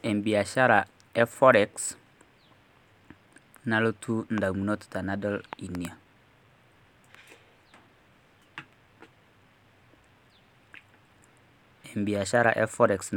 embiashara e forex nalotu ndamunot enadol inyia.